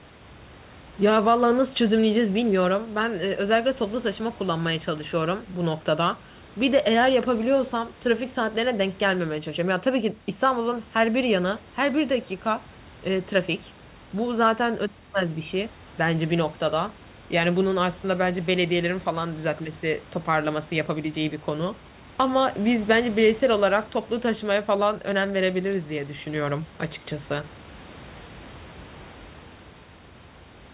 Ya vallahi nasıl çözümleyeceğiz bilmiyorum. Ben e, özellikle toplu taşıma kullanmaya çalışıyorum bu noktada. Bir de eğer yapabiliyorsam trafik saatlerine denk gelmemeye çalışıyorum. Ya tabii ki İstanbul'un her bir yanı, her bir dakika e, trafik. Bu zaten ödemez bir şey bence bir noktada. Yani bunun aslında bence belediyelerin falan düzeltmesi, toparlaması yapabileceği bir konu. Ama biz bence bireysel olarak toplu taşımaya falan önem verebiliriz diye düşünüyorum açıkçası.